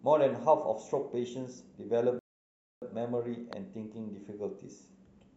more than half of stroke patients develop memory and thinking difficulties